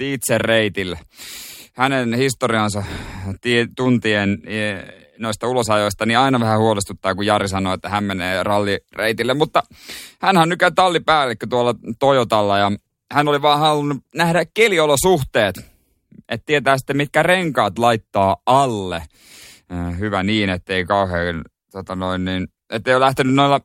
itse reitille. Hänen historiansa tie, tuntien e, noista ulosajoista, niin aina vähän huolestuttaa, kun Jari sanoo, että hän menee rallireitille. Mutta hän on nykyään tallipäällikkö tuolla Toyotalla ja hän oli vaan halunnut nähdä keliolosuhteet, että tietää sitten, mitkä renkaat laittaa alle. Hyvä niin, ettei kauhean tota noin, niin että ei ole lähtenyt noilla